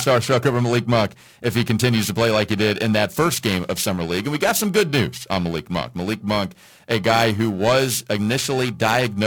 starstruck over Malik Monk if he continues to play like he did in that first game of Summer League. And we got some good news on Malik Monk. Malik Monk, a guy who was initially diagnosed